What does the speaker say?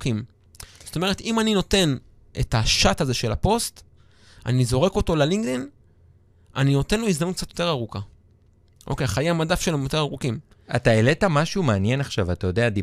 ארוכים. זאת אומרת, אם אני נותן את השאט הזה של הפוסט, אני זורק אותו ללינקדאין, אני נותן לו הזדמנות קצת יותר ארוכה. אוקיי, חיי המדף שלו הם יותר ארוכים. אתה העלית משהו מעניין עכשיו, אתה יודע,